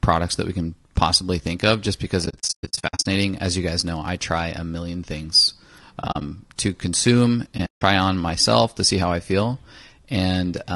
products that we can possibly think of just because it's it's fascinating as you guys know i try a million things um, to consume and try on myself to see how i feel and